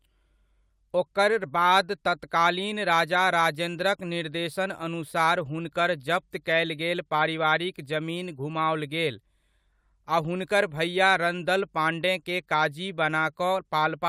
ओकर बाद तत्कालीन राजा राजेन्द्रक निर्देशन अनुसार हुनकर जफत कयल गेल पारिवारिक जमीन घुमाओल गेल आ हुनकर भैआ रणदल पाँडेकेँ काजी बना कऽ पाल्पा